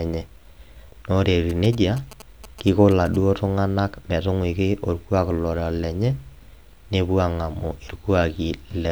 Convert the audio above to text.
Nore etiu nejia, kiko laduo tung'anak metung'uiki orkuak lora olenye, nepuo ang'amu irkuaki